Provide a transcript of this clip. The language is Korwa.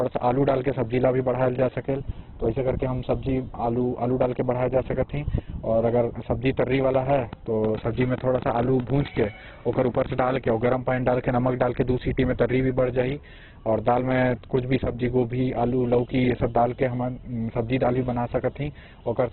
कोई कचौड़ी बना सकत